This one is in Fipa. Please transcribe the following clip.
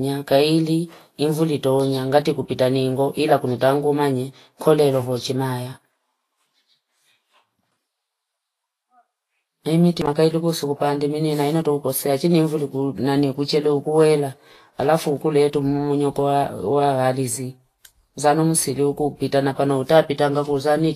kaili imvuli tonya, nga tikupita ningo, ila kunuta angumanye, kule ilo kuchimaya. Imiti maka ilikuwa tukupaandi, mini inaina tukuposai, achini imvuli nani kuchele ukuwela, alafu ukuletu mumunyo kwa halizi. Zanumusi ili ukupita, na pana utapita, nga kuruzaanichi,